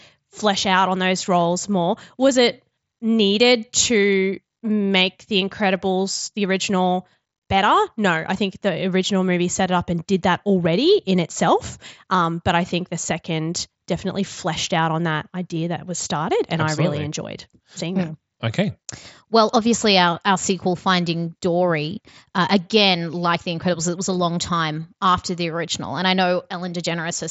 flesh out on those roles more. Was it needed to make The Incredibles, the original, better? No, I think the original movie set it up and did that already in itself. Um, but I think the second definitely fleshed out on that idea that was started, and Absolutely. I really enjoyed seeing that. Hmm. Okay. Well, obviously, our, our sequel, Finding Dory, uh, again, like The Incredibles, it was a long time after the original. And I know Ellen DeGeneres